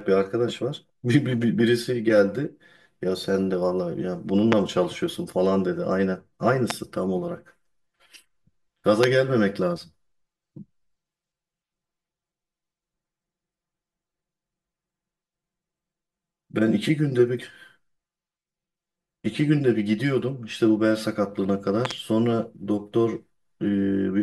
bir arkadaş var. Bir, bir, bir- birisi geldi. Ya sen de vallahi ya bununla mı çalışıyorsun falan dedi. Aynen. Aynısı tam olarak. Gaza gelmemek lazım. Ben iki günde bir İki günde bir gidiyordum işte bu bel sakatlığına kadar. Sonra doktor e, bir